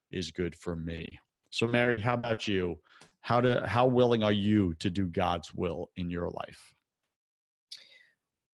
is good for me. So, Mary, how about you? How to how willing are you to do God's will in your life?